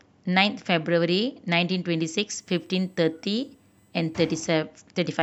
nine February nineteen twenty six fifteen thirty and thirty save thirty five